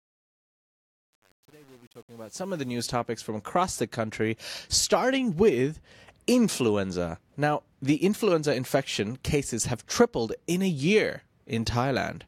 to Good Morning Thailand. Today we'll be talking about some of the news topics from across the country, starting with influenza. Now, the influenza infection cases have tripled in a year in Thailand.